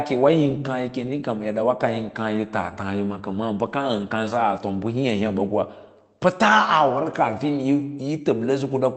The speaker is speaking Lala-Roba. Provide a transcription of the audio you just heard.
kea yo, kaa yi kem ni kam edawa ka yim kaa yi taa taa yama kamau kamsa tonu ba hinya hinya ba kwang a tas a kora kafir table kudu